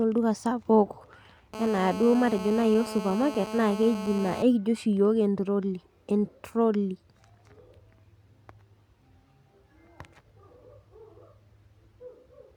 olduka sapuk enaaduo matejo nai supermarket, nakeji ina ekijo oshi yiok entroli. Entroli.